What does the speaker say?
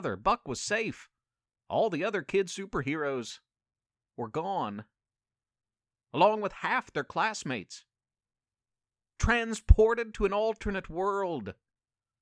Buck was safe. All the other kid superheroes were gone, along with half their classmates. Transported to an alternate world